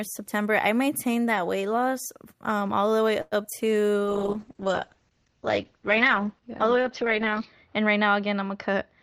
September. I maintained that weight loss um, all the way up to what? Like right now, yeah. all the way up to right now. And right now, again, I'm a cut.